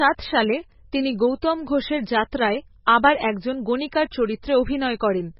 সাত সালে, তিনি গৌতম ঘোষের যাত্রায় আবার একজন গণিকার চরিত্রে অভিনয় করেন।